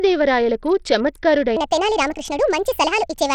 కృష్ణదేవరాయలకు చమత్కారుడైన తెనాలి రామకృష్ణుడు మంచి సలహాలు ఇచ్చేవాడు.